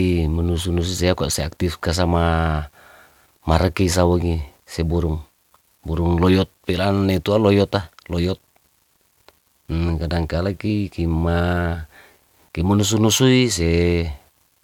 ki menusu nusu sea kwa seaktif kasama mareki sawengi se burung burung loyot penaan natua loyot ta loyot kadangkala ki kima ki menusunusui se